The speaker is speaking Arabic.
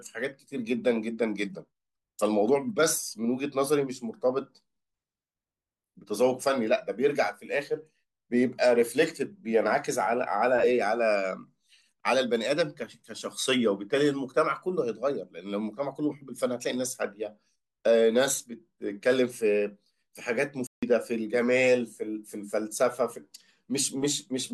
في حاجات كتير جدا جدا جدا فالموضوع بس من وجهة نظري مش مرتبط بتذوق فني لا ده بيرجع في الآخر بيبقى ريفلكتد بينعكس على على إيه على على البني آدم كش- كشخصية وبالتالي المجتمع كله هيتغير لأن لو المجتمع كله محب الفن هتلاقي الناس هادية ناس بتتكلم في في حاجات مفيدة في الجمال في ال- في الفلسفة في مش مش مش